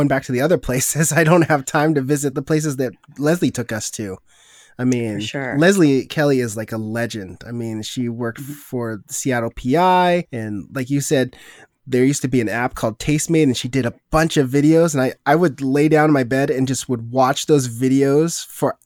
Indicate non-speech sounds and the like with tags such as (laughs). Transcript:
back to the other (laughs) places, I don't have time to visit the places that Leslie took us to. I mean, sure. Leslie Kelly is like a legend. I mean, she worked mm-hmm. for Seattle PI, and like you said, there used to be an app called Tastemade, and she did a bunch of videos. And I, I would lay down in my bed and just would watch those videos for